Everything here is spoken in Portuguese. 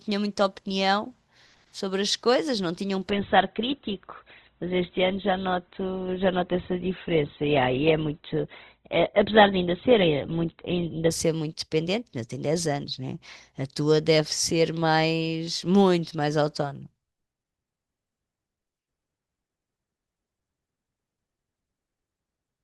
tinha muita opinião sobre as coisas, não tinha um pensar crítico. Mas este ano já noto, já noto essa diferença. E aí é muito. é- apesar de ainda ser, é muito, ainda ser muito dependente, ainda tem 10 anos, né? A tua deve ser mais, muito mais autónoma.